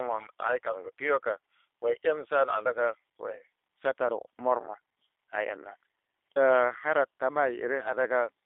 worŋoka ay kaŋgu tuyoka wey imsan andak wey satar morŋo aa irnu, «hesitation» harat tambay irnu andaka